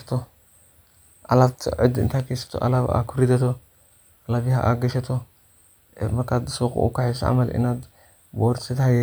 gadashato, alabta cida intad gashato alab kuridato, alab yada ad gashato ee markad suuqa ukaceysoo camal inad borsadaha